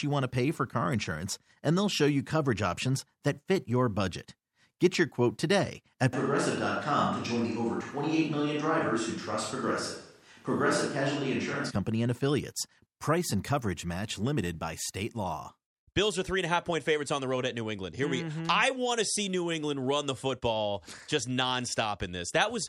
you want to pay for car insurance, and they'll show you coverage options that fit your budget. Get your quote today at progressive.com to join the over 28 million drivers who trust Progressive. Progressive Casualty Insurance Company and Affiliates. Price and coverage match limited by state law. Bills are three and a half point favorites on the road at New England. Here mm-hmm. we I want to see New England run the football just nonstop in this. That was